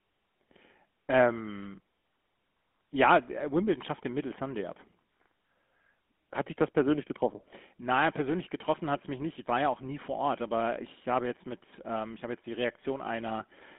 Ähm, ja, äh, Wimbledon schafft den Middle Sunday ab. Hat dich das persönlich getroffen? Naja, persönlich getroffen hat es mich nicht. Ich war ja auch nie vor Ort, aber ich habe jetzt mit, ähm, ich habe jetzt die Reaktion einer